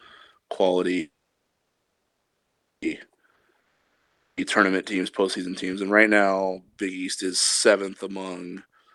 quality tournament teams, postseason teams, and right now Big East is seventh among